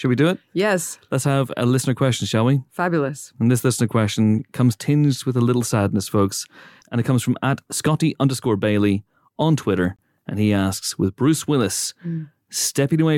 Should we do it? Yes. Let's have a listener question, shall we? Fabulous. And this listener question comes tinged with a little sadness, folks. And it comes from at Scotty underscore Bailey on Twitter. And he asks, with Bruce Willis mm. stepping away